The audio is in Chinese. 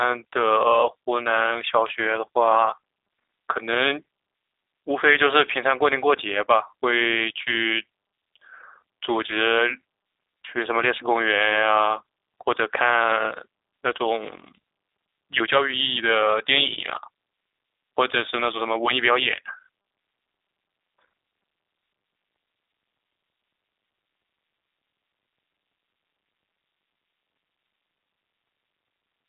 的湖南小学的话，可能无非就是平常过年过节吧，会去组织去什么烈士公园呀、或者看那种有教育意义的电影呀、或者是那种什么文艺表演。